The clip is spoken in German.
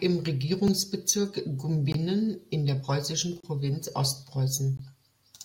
im Regierungsbezirk Gumbinnen in der preußischen Provinz Ostpreußen.